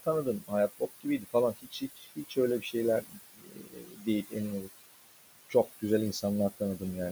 tanıdım. Hayat bok gibiydi falan. Hiç hiç hiç öyle bir şeyler e, değil emin olun. Çok güzel insanlar tanıdım yani.